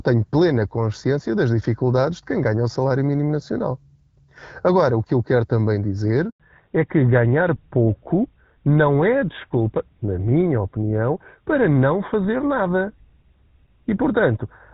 tenho plena consciência das dificuldades de quem ganha o salário mínimo nacional. Agora, o que eu quero também dizer é que ganhar pouco não é desculpa, na minha opinião, para não fazer nada. E, portanto,